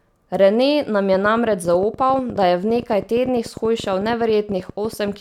Rene nam je namreč zaupal, da je v nekaj tednih shujšal neverjetnih osem